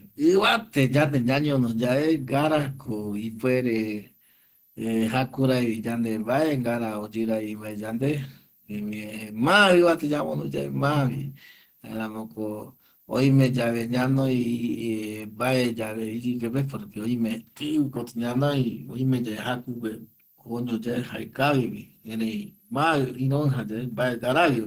ƚvate yande ñañono yae ngarako ipuere jakuraivi yande mbae ngara oyƚraivi mbae yande, ma ƚivate yamondo yae mavi jaeramoko oime yave ñanoi mbae yave iyƚkepe porque oime yave ivƚ kotƚ ñanoi oime yave jakugue koño yae jaekavivi erei ma iroƚja yae mbae ngaravi